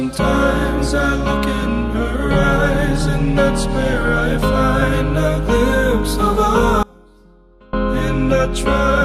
Sometimes I look in her eyes And that's where I find a glimpse of us And I try